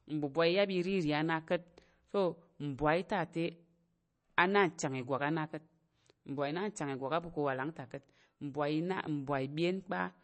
mbwubwai iyap irirì á na ka̱t. "So" mbwai ta te a na nchang ìgwak ana ka̱t. Mbwai na nchang ìgwak á ɓu ka̱ awalang ta ka̱t mbwai i na, mbwai byen gbá